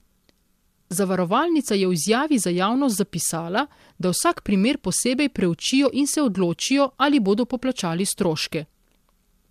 Zavarovalnica je v izjavi za javnost zapisala, da vsak primer posebej preučijo in se odločijo, ali bodo poplačali stroške.